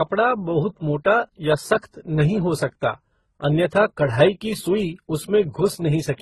कपड़ा बहुत मोटा या सख्त नहीं हो सकता, अन्यथा कढ़ाई की सुई उसमें घुस नहीं